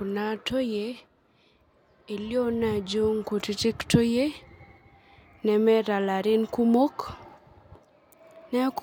kuna toyie elio naajo nkutitik toyie nemeeta larin kumok. Neaku